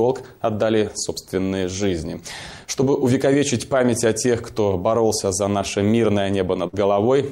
долг, отдали собственные жизни. Чтобы увековечить увековечить память о тех, кто боролся за наше мирное небо над головой,